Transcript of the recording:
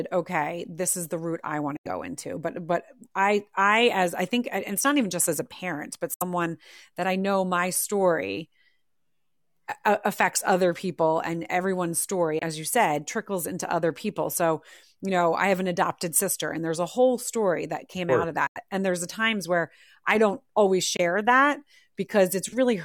okay this is the route i want go into but but i i as i think and it's not even just as a parent but someone that i know my story a- affects other people and everyone's story as you said trickles into other people so you know i have an adopted sister and there's a whole story that came sure. out of that and there's the times where i don't always share that because it's really